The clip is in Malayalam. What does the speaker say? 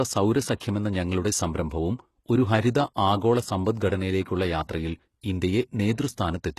സൗരസഖ്യമെന്ന ഞങ്ങളുടെ സംരംഭവും ഒരു ഹരിത ആഗോള സമ്പദ്ഘടനയിലേക്കുള്ള യാത്രയിൽ ഇന്ത്യയെ നേതൃസ്ഥാനത്തെത്തിക്കും.